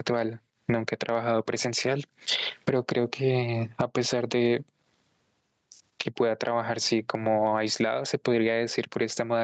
virtual. Nunca he trabajado presencial, pero creo que a pesar de que pueda trabajar, sí, como aislado, se podría decir por esta